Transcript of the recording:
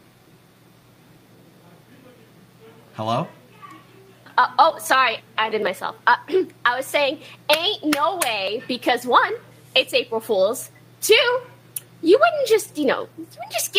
Hello? Uh, oh, sorry, I did myself. Uh, I was saying, ain't no way because one, it's April Fool's. Two, you wouldn't just, you know, you wouldn't just